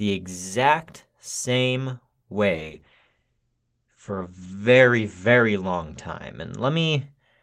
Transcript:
the exact same way for a very very long time and let me